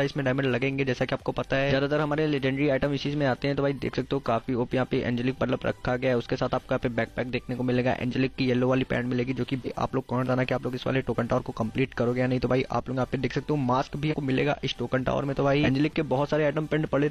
इसमें डायमंड लगेंगे जैसा कि आपको पता है ज्यादातर हमारे लेजेंडरी आइटम इसी में आते हैं तो भाई देख सकते हो काफी ओप यहाँ पे एंजलिक मतलब रखा गया है उसके साथ आपको यहाँ पे बैकपैक देखने को मिलेगा एंजलिक की येलो वाली पैंट मिलेगी जो कि भाई आप लोग कौन जाना कि आप लोग इस वाले टोकन टावर को कंप्लीट करोगे या नहीं तो भाई आप लोग यहाँ पे देख सकते हो मास्क भी आपको मिलेगा इस टोकन टावर में तो भाई एंजलिक के बहुत सारे आइटम पेंट पड़े